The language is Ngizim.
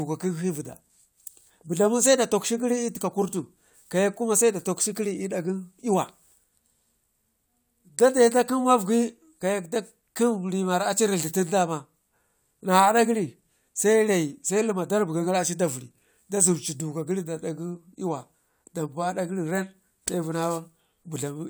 dukakən shikshi i'vida budlamu se de takshi na gəri i'tikka kurtim ka yak i'dak gən i'wa dade da kəm mavighi se kayak dakkəm riwara aci rizhitun dama na adagəri se limma da ripgən gara aci da vərri da zenci duka gəri dada i'wa danpi ada gəri rel daivuna budlamu